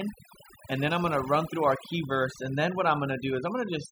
and then I'm going to run through our key verse and then what I'm going to do is I'm going to just